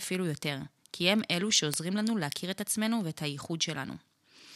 אפילו יותר, כי הם אלו שעוזרים לנו להכיר את עצמנו ואת הייחוד שלנו.